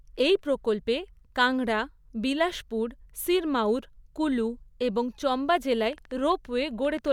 এই প্রকল্পে কাঙড়া, বিলাসপুর, সিরমাউর, কুলু এবং চম্বা জেলায় রোপওয়ে গড়ে